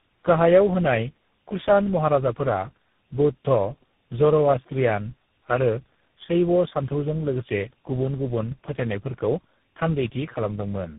"गाहायाव होनाय कुषाण महाराजाफोरा बौद्ध, ज'र'आष्ट्रियान, आरो शैव सानथौजों लोगोसे गुबुन-गुबुन फोथायनायफोरखौ थान्दैथि खालामदोंमोन।"